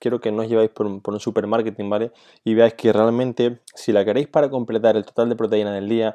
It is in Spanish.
quiero que no os lleváis por un, por supermarketing, ¿vale? Y veáis que realmente si la queréis para completar el total de proteína del día,